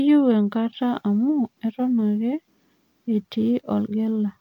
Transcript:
Ekiyieu enkata amu eton ske etii orgela